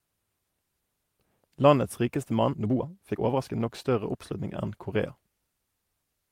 Landets rikeste mann, Noboa, fikk overraskende nok større oppslutning enn Correa.